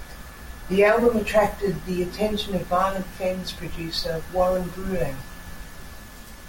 The album attracted the attention of Violent Femmes producer, Warren Bruleigh.